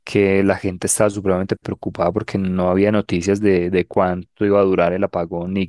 que la gente estaba supremamente preocupada porque no había noticias de, de cuánto iba a durar el apagón ni,